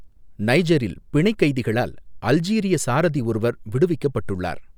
நைஜரில் பிணைக் கைதிகளால் அல்ஜீரிய சாரதி ஒருவர் விடுவிக்கப்பட்டுள்ளார்.